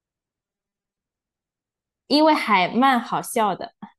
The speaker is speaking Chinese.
因为海曼好笑的。